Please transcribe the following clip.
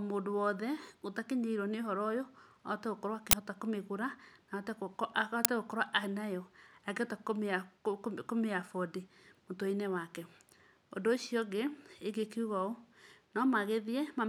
mũndũ wothe ũtakinyĩirwo nĩ ũhoro ũyũ ahote gũkorwo okĩhota kũmĩgũra na ahote gũkorwo enayo na akĩhote kũmĩ afford mũtũrĩre-inĩ wake. Ũndũ ũcio ũngĩ ingĩkiuga ũũ no magĩthiĩ